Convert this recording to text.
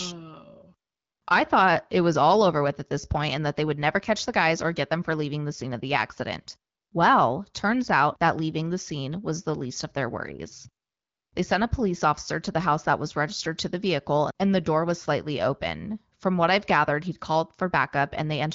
Oh. I thought it was all over with at this point and that they would never catch the guys or get them for leaving the scene of the accident. Well, turns out that leaving the scene was the least of their worries. They sent a police officer to the house that was registered to the vehicle, and the door was slightly open. From what I've gathered, he'd called for backup, and they entered